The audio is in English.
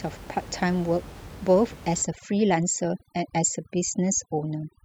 of part time work both as a freelancer and as a business owner